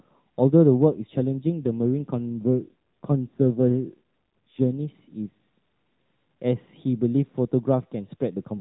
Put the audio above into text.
although the work is challenging the marine conservationist is as he believe photographs can spread the